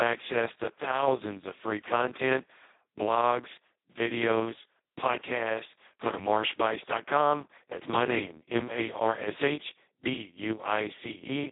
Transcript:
access to thousands of free content, blogs, videos, podcasts, go to marshbuice.com. That's my name, M A R S H B U I C E.